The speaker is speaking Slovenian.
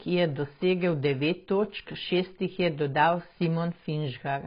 je dosegel devet točk, šest jih je dodal Simon Finžgar.